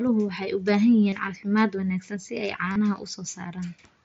Xooluhu waxay u baahan yihiin caafimaad wanaagsan si ay caanaha u soo saaraan.